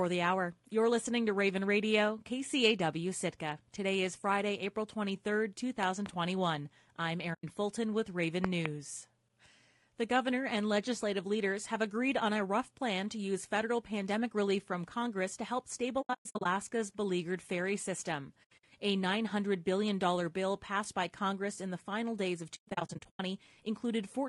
the hour. You're listening to Raven Radio, KCAW Sitka. Today is Friday, April 23rd, 2021. I'm Erin Fulton with Raven News. The governor and legislative leaders have agreed on a rough plan to use federal pandemic relief from Congress to help stabilize Alaska's beleaguered ferry system. A $900 billion bill passed by Congress in the final days of 2020 included